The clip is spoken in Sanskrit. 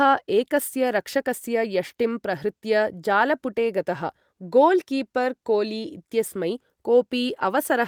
एकस्य रक्षकस्य यष्टिम् प्रहृत्य जालपुटे गतः, गोल् कीपर् कोली इत्यस्मै कोपि अवसरः